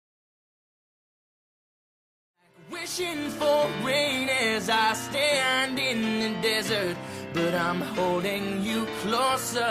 end up together. It's like wishing for rain as I stand in the desert. But I'm holding you closer